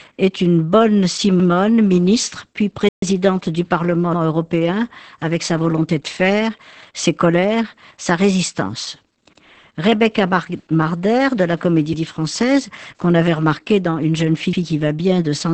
est une bonne Simone, ministre puis présidente du Parlement européen, avec sa volonté de faire, ses colères, sa résistance. Rebecca Marder de la Comédie Française, qu'on avait remarqué dans Une jeune fille qui va bien de